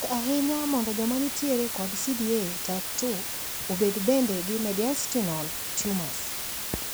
ahinya mondo jomanitiere kod CDA type II obed bende gi mediastinal tumors.